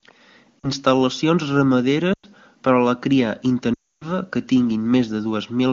Instal·lacions ramaderes per a la cria intensiva que tinguin més de dues mil